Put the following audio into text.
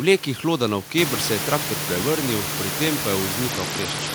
vleki hloda navkreber se je traktor prevrnil, pri tem pa je voznika ukleščilo.